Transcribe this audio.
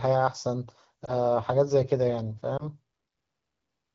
لحياة أحسن آه حاجات زي كده يعني فاهم